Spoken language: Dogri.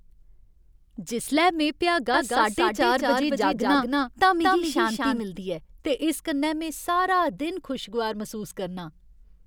जिसलै में भ्यागा साड्डे चार बजे जागना आं तां मिगी शांति मिलदी ऐ ते इस कन्नै में सारा दिन खुशगवार मसूस करनां।